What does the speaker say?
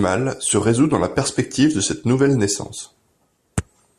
mal se résout dans la perspective de cette nouvelle naissance.